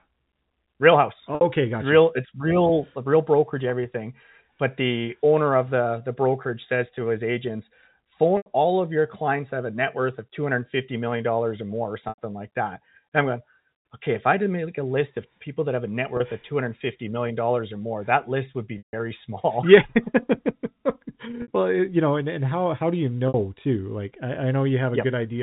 Real house. Oh, okay, gotcha. Real it's real real brokerage, everything. But the owner of the the brokerage says to his agents, phone all of your clients that have a net worth of $250 million or more or something like that. And I'm going, okay, if I had to make a list of people that have a net worth of $250 million or more, that list would be very small. Yeah. well you know and, and how how do you know too like i, I know you have a yep. good idea